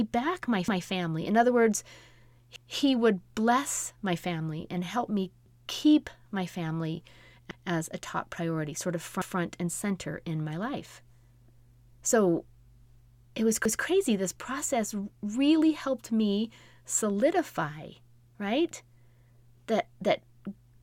back my family. In other words, he would bless my family and help me keep my family as a top priority, sort of front and center in my life. So it was crazy. This process really helped me solidify, right? That that